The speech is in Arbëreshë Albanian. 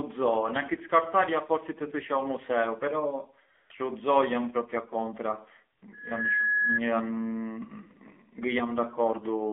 mënd e shoh atë kalivar, ngë kam mësuar kurrë ne të los ne të vu façerën, u façerën ngë kam e vunë kurrë,